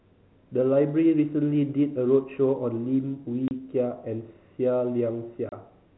the library recently did a roadshow on Lim Wee Kiak and Seah Liang Seah